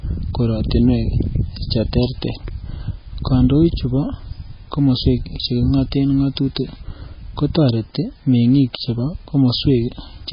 korotinwek che terter kandoichu bo komoswek che kingoten ngotutik ko toreti mengik chebo komoswek che